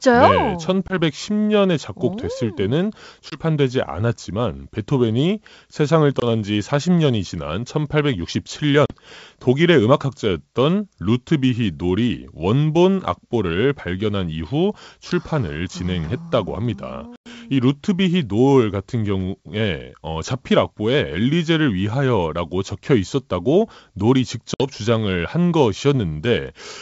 진짜요? 네, 1810년에 작곡됐을 때는 출판되지 않았지만 베토벤이 세상을 떠난 지 40년이 지난 1867년 독일의 음악학자였던 루트비히 놀이 원본 악보를 발견한 이후 출판을 진행했다고 아. 합니다. 이 루트비히 놀 같은 경우에 어, 자필 악보에 엘리제를 위하여라고 적혀 있었다고 놀이 직접 주장을 한 것이 것이었는데